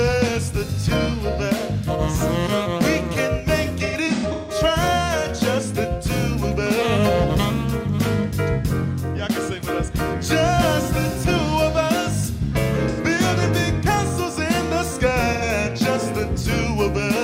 just the two of us we of